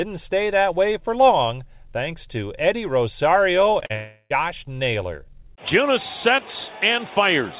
didn't stay that way for long thanks to Eddie Rosario and Josh Naylor. Junis sets and fires.